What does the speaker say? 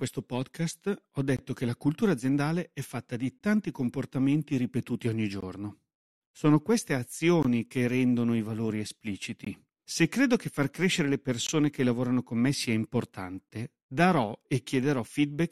questo podcast ho detto che la cultura aziendale è fatta di tanti comportamenti ripetuti ogni giorno. Sono queste azioni che rendono i valori espliciti. Se credo che far crescere le persone che lavorano con me sia importante, darò e chiederò feedback